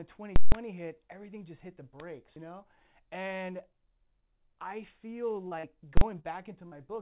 2020 hit, everything just hit the brakes, you know? And I feel like going back into my books,